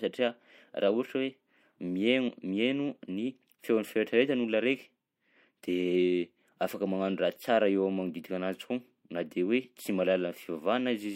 satria raha ohatra hoe mihaigno mihaigno ny feon'ny fieritreretana olona raika de afaka magnano raha tsara eo am'magnodidika ananjy foagna na de hoe tsy mahalala ny fivavahana aza